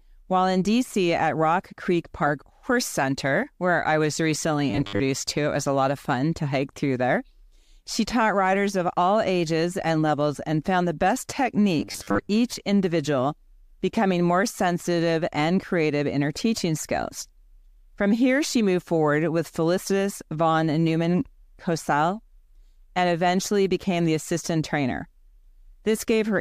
While in DC at Rock Creek Park Horse Center, where I was recently introduced to, it was a lot of fun to hike through there. She taught riders of all ages and levels and found the best techniques for each individual, becoming more sensitive and creative in her teaching skills. From here, she moved forward with Felicitas von Neumann kosel and eventually became the assistant trainer. This gave her